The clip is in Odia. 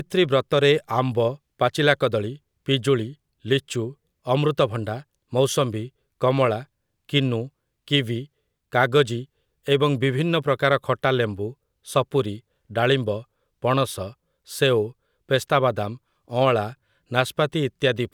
ବ୍ରତରେ ଆମ୍ବ, ପାଚିଲା କଦଳୀ, ପିଜୁଳି, ଲିଚୁ, ଅମୃତଭଣ୍ଡା, ମୌସମ୍ବୀ, କମଳା, କିନୁ, କିୱି, କାଗଜି ଏବଂ ବିଭିନ୍ନ ପ୍ରକାର ଖଟା ଲେମ୍ବୁ, ସପୁରୀ, ଡାଳିମ୍ବ, ପଣସ, ସେଓ, ପେସ୍ତାବାଦାମ, ଅଁଳା, ନାସ୍ପାତି ଇତ୍ୟାଦି